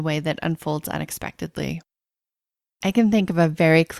way that unfolds unexpectedly. I can think of a very clear